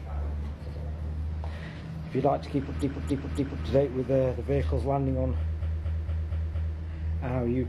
if you'd like to keep up to date with uh, the vehicles landing on our YouTube